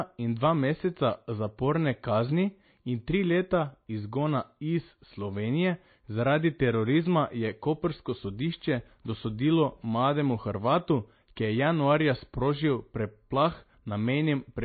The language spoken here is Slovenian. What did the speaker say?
in dva meseca zaporne kazni in tri leta izgona iz Slovenije zaradi terorizma je koprsko sodišče dosodilo mlademu Hrvatu, ki je januarja sprožil preplah na mejnem